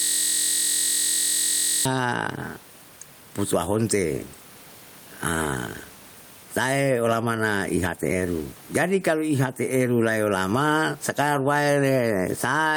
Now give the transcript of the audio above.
putuahonte tae olamana ihate'eru jadi kalo iheteru layolama saka ruae re sae